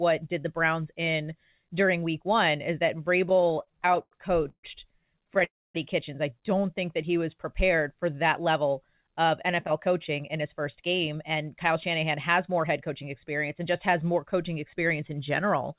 what did the Browns in – during week one is that Vrabel outcoached Freddie Kitchens. I don't think that he was prepared for that level of NFL coaching in his first game. And Kyle Shanahan has more head coaching experience and just has more coaching experience in general